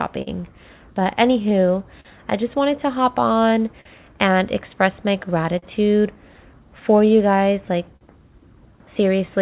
shopping. But anywho, I just wanted to hop on and express my gratitude for you guys. Like, seriously,